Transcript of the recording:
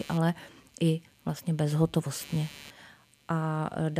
ale i vlastně bezhotovostně a e,